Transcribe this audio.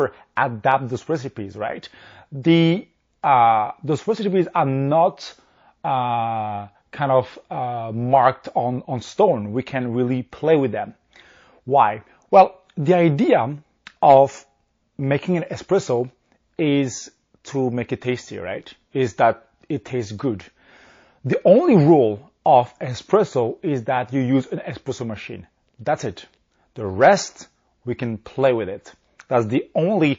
adapt those recipes. Right. The uh, those recipes are not uh, kind of uh, marked on, on stone. We can really play with them. Why? Well, the idea of making an espresso is to make it tasty, right? Is that it tastes good. The only rule of espresso is that you use an espresso machine. That's it. The rest, we can play with it. That's the only